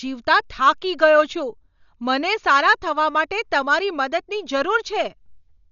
જીવતાં થાકી ગયો છું! મને સારા થવા માટે તમારી મદદની જરૂર છે!